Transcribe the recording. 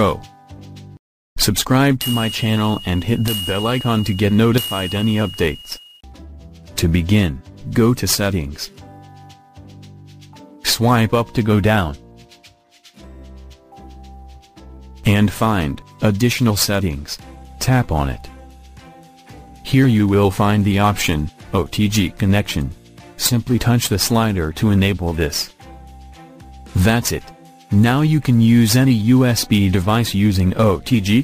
Pro. Subscribe to my channel and hit the bell icon to get notified any updates. To begin, go to Settings. Swipe up to go down. And find, Additional Settings. Tap on it. Here you will find the option, OTG connection. Simply touch the slider to enable this. That's it. Now you can use any USB device using OTG